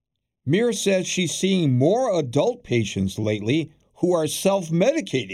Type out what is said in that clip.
Meere says she's seeing more adult patients lately who are self medicating,